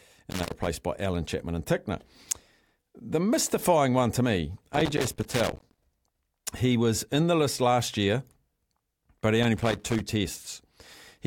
and they were replaced by Allen Chapman and Tickner. The mystifying one to me, Ajaz Patel. He was in the list last year, but he only played two tests. He